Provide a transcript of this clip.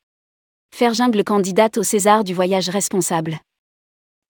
Jungle, candidate au César du voyage responsable.